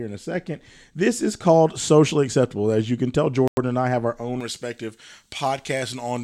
in a second. This is called Socially Acceptable. As you can tell, Jordan and I have our own respective podcast and on